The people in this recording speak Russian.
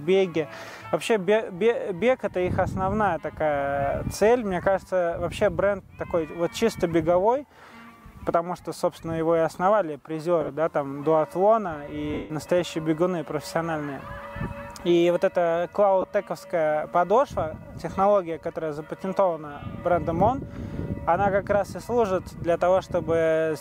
беге. Вообще бе, бег это их основная такая цель. Мне кажется, вообще бренд такой вот чисто беговой – потому что, собственно, его и основали призеры, да, там, дуатлона и настоящие бегуны профессиональные. И вот эта клаудтековская подошва, технология, которая запатентована брендом ОН, она как раз и служит для того, чтобы